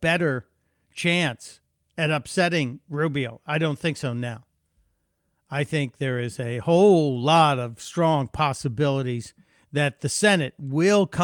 better chance at upsetting Rubio. I don't think so now. I think there is a whole lot of strong possibilities that the Senate will come